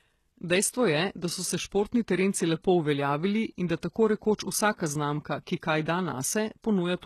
Dejstvo je, da so se športni terenci lepo uveljavili in da tako rekoč vsaka znamka, ki kaj da nase, ponuja